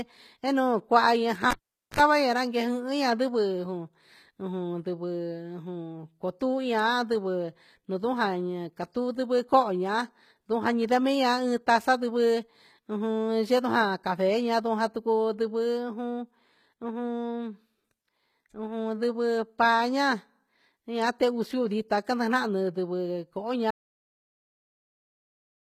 eño kuaña'a jajanó kava ñanje rauña'a nrivii jun ujun ndivii ujun kutuian ndivii nujun jan ña'a, katu ndivikoña'a ndujan ñi'a ndavi ihan taxa ndingui jun yendojan kaveña'a ndova tuku ndeven jun ujun ndeven paña'a ñate uxuu ndita kanana nendivii koña'a